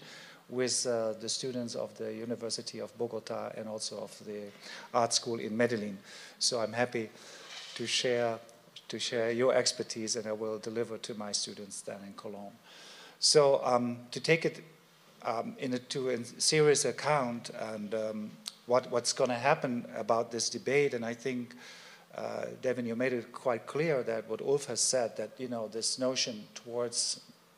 with uh, the students of the University of Bogota and also of the art school in Medellin. So I'm happy to share to share your expertise and I will deliver to my students then in Cologne. So um, to take it um, in a, to a serious account and um, what, what's going to happen about this debate, and I think, uh, Devin, you made it quite clear that what Ulf has said, that, you know, this notion towards